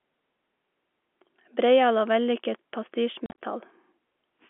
Breial og vellykket pastisjmetal.